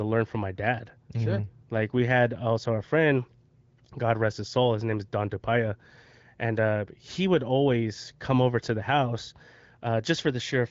to learn from my dad. Mm-hmm. Sure. Like we had also a friend, God rest his soul. His name is Don Dupaya, and uh, he would always come over to the house uh, just for the sheer